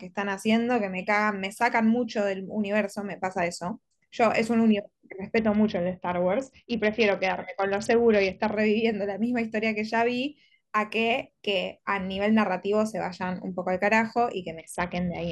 que están haciendo, que me cagan, me sacan mucho del universo, me pasa eso. Yo es un universo que respeto mucho el de Star Wars y prefiero quedarme con lo seguro y estar reviviendo la misma historia que ya vi a que, que a nivel narrativo se vayan un poco al carajo y que me saquen de ahí,